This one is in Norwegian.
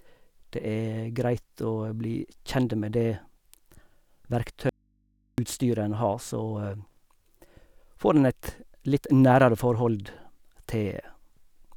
Det er greit å bli kjent med det verktøyet utstyret en har, så får en et litt nærere forhold til